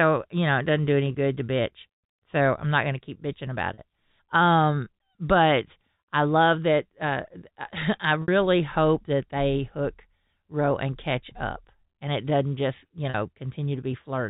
So, you know, it doesn't do any good to bitch. So, I'm not going to keep bitching about it. Um, but I love that. Uh, I really hope that they hook, Roe, and Ketch up and it doesn't just, you know, continue to be flirting.